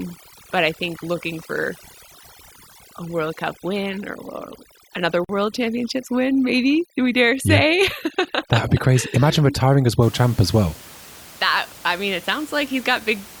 but I think looking for a World Cup win or world, another World Championships win, maybe, do we dare say? Yeah. That would be crazy. Imagine retiring as world champ as well. I mean, it sounds like he's got big